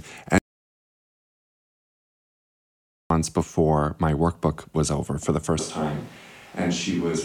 And months before my workbook was over for the first time. And she was